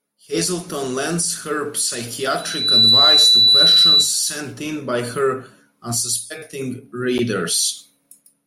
Hazelton lends her psychiatric advice to questions sent in by her unsuspecting "readers".